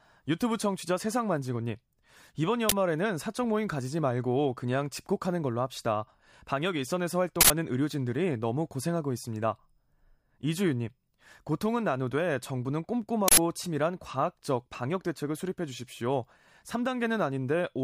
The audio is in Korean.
유튜브 청취자 세상 만지고님. 이번 연말에는 사적 모임 가지지 말고 그냥 집콕하는 걸로 합시다. 방역 일선에서 활동하는 의료진들이 너무 고생하고 있습니다. 이주윤님. 고통은 나누되 정부는 꼼꼼하고 치밀한 과학적 방역 대책을 수립해 주십시오. 3단계는 아닌데